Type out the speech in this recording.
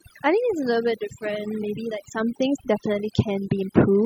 I think it's a little bit different maybe like something definitely can be improved